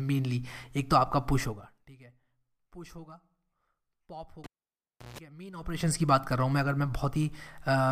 mainly एक तो आपका पुश होगा ठीक है पुश होगा पॉप होगा है मेन ऑपरेशन की बात कर रहा हूँ मैं अगर मैं बहुत ही